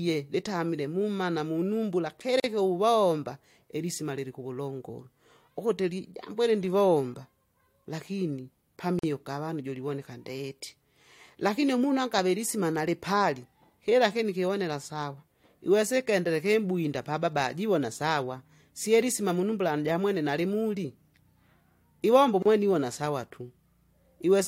litamile mumana munumbula keri kyeuwomba, ilisima lilikukulongolu, ukuti li- jambo ili ndivomba, lakini pamie ukavani jolivoneka ndeti. Lakini umuna angale lisima nalipali, kila kinu kihonela sawa, iwese ikenele kimbwinda pababa jiwona sawa. Sieli sima munumbula anjamwene nalimuli, iwomba umwene ivona sawa tu, iwesa